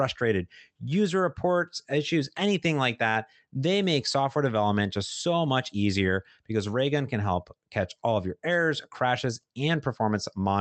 frustrated user reports, issues, anything like that. They make software development just so much easier because Raygun can help catch all of your errors, crashes, and performance